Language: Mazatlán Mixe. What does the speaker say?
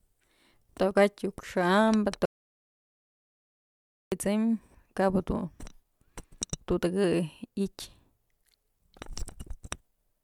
Tokatyë iuk xa'ambë, pyësëm kabë dun tudëkë ityë.